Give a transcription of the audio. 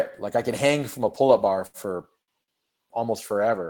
Like I can hang from a pull up bar for almost forever,